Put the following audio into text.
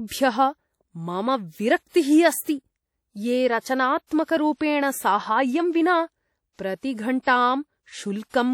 मम विरक्तिः अस्ति ये रचनात्मकरूपेण साहाय्यं विना प्रतिघण्टां शुल्कं